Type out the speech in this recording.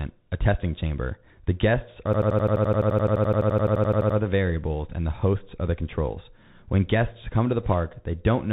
a testing chamber. The guests are the variables and the hosts are the controls. When guests come to the park, they don't